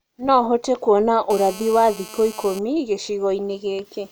no hote kũona ũrathi wa thĩkũ ĩkũmĩ gĩcĩgoĩni gĩkĩ